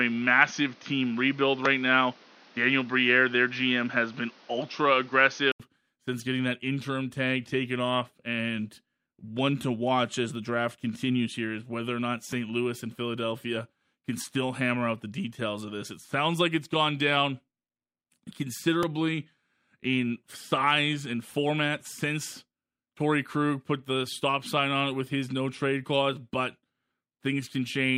a massive team rebuild right now. Daniel Briere, their GM, has been ultra aggressive since getting that interim tag taken off. And one to watch as the draft continues here is whether or not St. Louis and Philadelphia can still hammer out the details of this. It sounds like it's gone down considerably in size and format since Torey Krug put the stop sign on it with his no trade clause, but things can change.